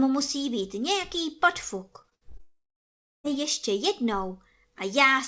musí být nějaký podfuk. ještě jednou a já